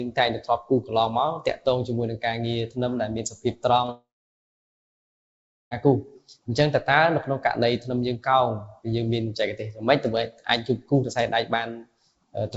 ើងតែងតែធ្លាប់គូសកន្លងមកតាក់ទងជាមួយនឹងការងារថ្នាំដែលមានសភាពត្រង់រគូសអញ្ចឹងតើតើនៅក្នុងករណីថ្នាំយើងកោងយើងមានបច្ចេកទេសយ៉ាងម៉េចដើម្បីអាចជួយគូសសរសៃដៃបានត្